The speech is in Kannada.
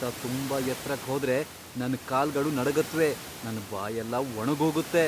ತುಂಬಾ ಎತ್ರಕ್ ಹೋದ್ರೆ ನನ್ ಕಾಲ್ಗಳು ನಡುಗತ್ವೆ, ನನ್ ಬಾಯೆಲ್ಲ ಒಣಗೋಗತ್ತೆ.